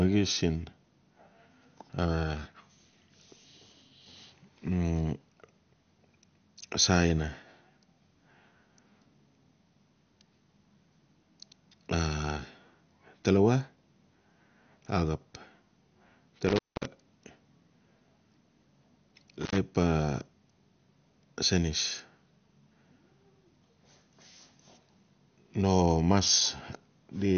maxis siin sa aina. A talawa axap. life a senis no mas di